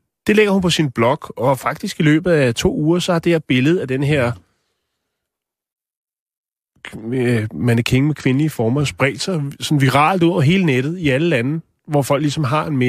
Det lægger hun på sin blog, og faktisk i løbet af to uger, så har det her billede af den her øh, mannequin med kvindelige former spredt sig sådan viralt ud over hele nettet i alle lande, hvor folk ligesom har en,